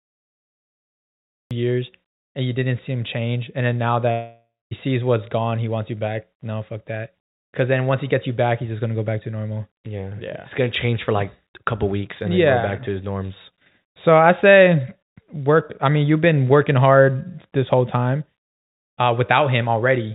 years and you didn't see him change. And then now that sees what's gone, he wants you back. No, fuck that. Because then once he gets you back, he's just gonna go back to normal. Yeah, yeah. It's gonna change for like a couple weeks and then yeah. go back to his norms. So I say work. I mean, you've been working hard this whole time uh, without him already,